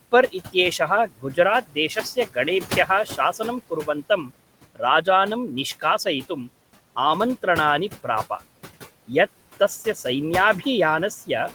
अक्बर् इत्येषः गुजरात् देशस्य गणेभ्यः शासनं कुर्वन्तं राजानं निष्कासयितुम् आमन्त्रणानि प्राप, यत् तस्य सैन्याभियानस्य